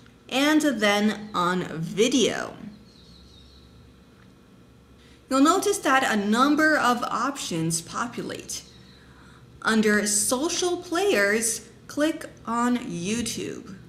and then on video. You'll notice that a number of options populate. Under social players, click on YouTube.